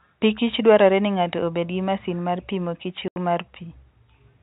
Pikich dwarore ni ng'ato obed gi masin mar pimo kichr mar pi.